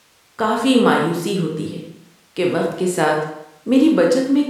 کافی مایوسی ہوتی ہے کہ وقت کے ساتھ میری بچت میں